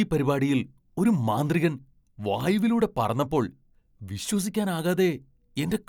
പരിപാടിയിൽ ഒരു മാന്ത്രികൻ വായുവിലൂടെ പറന്നപ്പോൾ വിശ്വസിക്കാനാകാതെ എന്റെ